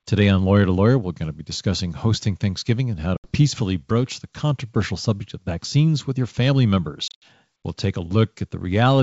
Today on Lawyer to Lawyer, we're going to be discussing hosting Thanksgiving and how to peacefully broach the controversial subject of vaccines with your family members. We'll take a look at the reality